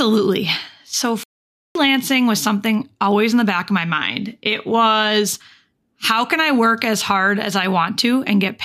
Absolutely. So, freelancing was something always in the back of my mind. It was, how can I work as hard as I want to and get